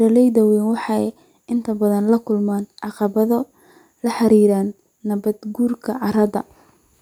Beeralayda waaweyni waxay inta badan la kulmaan caqabado la xidhiidha nabaad guurka carrada.